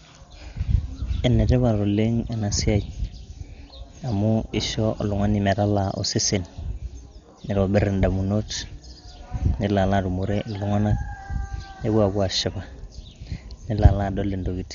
enetipat oleng' ena siaai, amu eisho oltung'ani metalaa osesen, neitobir indamunot , nelo atumore iltung'anak nepuo apuo ashipa nelo alo adol intokiting'